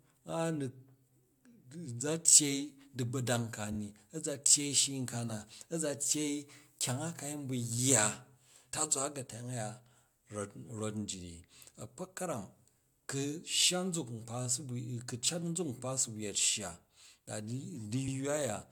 ma a nu za tyyee du̱gba̱dang nka ni a za tyyei shii nka na a za tyyei kyang a ka yin bu yya a̱nta̱zwa a̱ka̱tuyang a̱ya rot nyit ni, a̱ka̱k ka̱ram ku shya nzaknkpa su bu, kucat nzuk nkpa swbu̱ yet shege da du̱yywa a̱ya